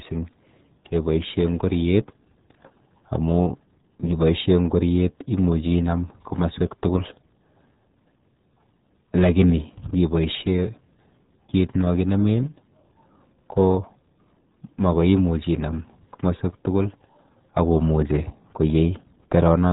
mising keboishe ngoriet amu ngiboishe ngoriet imuchi inam komaswek tugul lakini ngiboishe kit nokinomen ko makoi imuch inam komaswek tugul akomuchi koyey teronotok.